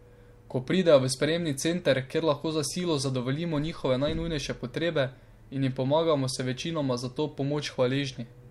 Ko pridejo v sprejemni center, kjer lahko za silo zadovoljimo njihove najnujnejše potrebe in jim pomagamo, so večinoma za to pomoč hvaležni.